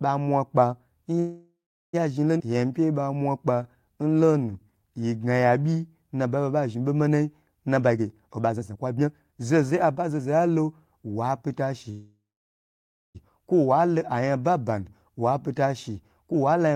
ba mwa kpa nya zhn lonu oya yin pyi ba mwa pka nlonu yi ga ya byi nbaba zhi bo manai nnabayi ge oba zna zna kwa bma zozoyi aba zozo yilo wa pita shi ayan babanu wapita shi kwo walo yan